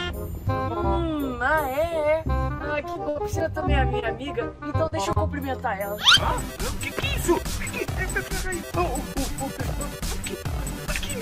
Hum, ah, é, é. Ah, que bom, a piscina também é minha amiga, então deixa eu cumprimentar ela. Ah, o que que é isso? Que que é? que,